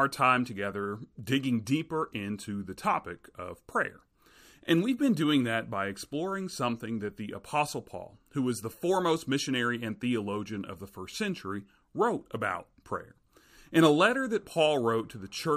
our time together digging deeper into the topic of prayer. And we've been doing that by exploring something that the Apostle Paul, who was the foremost missionary and theologian of the first century, wrote about prayer. In a letter that Paul wrote to the church